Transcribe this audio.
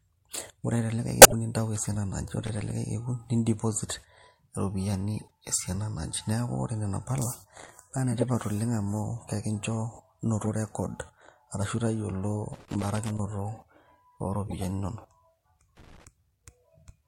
ore likae kekum nintau esiana naje ,nindeposit iropiyiani esiana naje neaku ore nona pala nemaana oleng amu ekincho noto record arashu tayiolo mbarakinoto oropiyani inono.